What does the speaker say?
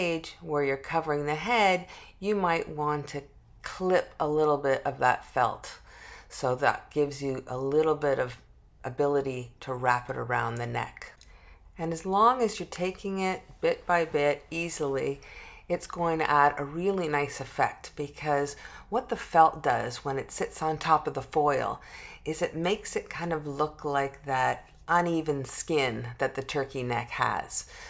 stage where you're covering the head, you might want to clip a little bit of that felt. So that gives you a little bit of ability to wrap it around the neck. And as long as you're taking it bit by bit easily, it's going to add a really nice effect because what the felt does when it sits on top of the foil is it makes it kind of look like that uneven skin that the turkey neck has.